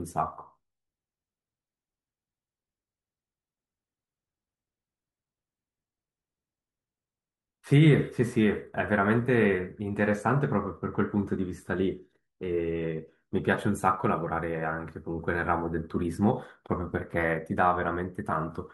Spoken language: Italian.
un sacco. Sì, sì, sì, è veramente interessante proprio per quel punto di vista lì. E mi piace un sacco lavorare anche comunque nel ramo del turismo, proprio perché ti dà veramente tanto,